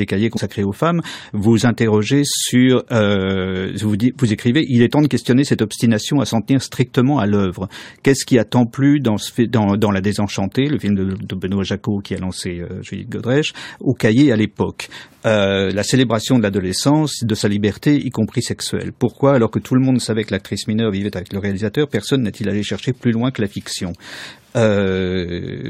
des cahiers consacrés aux femmes. Vous interrogez sur, vous, vous écrivez, il est temps de questionner cette obstination à s'en tenir strictement à l'œuvre. Qu'est-ce qui attend plus dans, ce, dans, dans La Désenchantée, le film de, Benoît Jacot qui a lancé Judith Godrèche, au cahier à l'époque euh, la célébration de l'adolescence, de sa liberté, y compris sexuelle. Pourquoi, alors que tout le monde savait que l'actrice mineure vivait avec le réalisateur, personne t il allé chercher plus loin que la fiction euh,